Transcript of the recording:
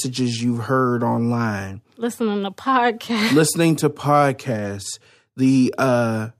messages you've heard online, listening to podcasts, listening to podcasts, the uh,